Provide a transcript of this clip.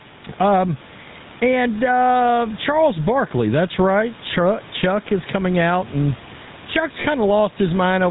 Um, and uh, Charles Barkley, that's right. Chuck Chuck is coming out, and Chuck's kind of lost his mind